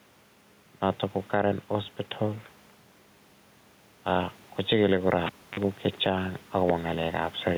notok ko Karen Hospital, ko chikili kora tuguk che chang' akopa ng'alek ap